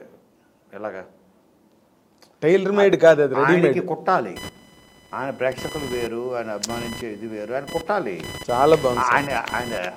ఎలాగా tailor made కాదు అది రెడీమేడ్కి కుట్టాలి ఆయన ప్రేక్షకులు వేరు ఆయన అభిమానించే ఇది వేరు ఆయన కుట్టాలి చాలా బాగుంది ఆయన ఆయన